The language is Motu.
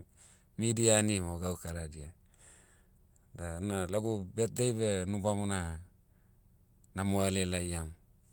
midi ani mo gaukaradia. Da na lagu birthday beh nubamona, na moale laiam.